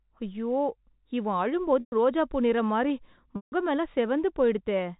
ஐயோ, இவன் அழும்போது ரோஜாப்பூ நிறம் மாறி, முகமெல்லாம் சிவந்து போய்டுத்தே...